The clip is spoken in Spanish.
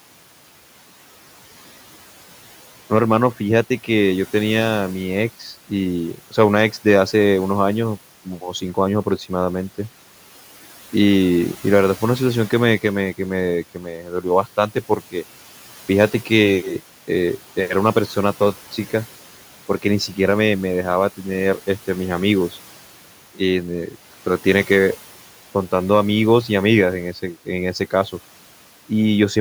No, hermano, fíjate que yo tenía a mi ex y, o sea, una ex de hace unos años, como cinco años aproximadamente. Y, y la verdad fue una situación que me, que me, que me, que me dolió bastante porque fíjate que eh, era una persona tóxica porque ni siquiera me, me dejaba tener este, mis amigos. Y eh, tiene que contando amigos y amigas en ese, en ese caso. Y yo